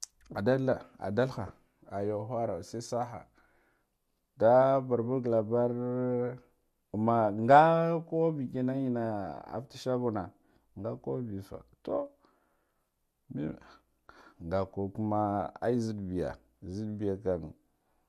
adalda adaha aya khara sai saha nda barbuga labar amma nga kubba bekena ofka shaga enna nga kubba befa toh nga kubb kuma ai nzidda biya nzidd biyakam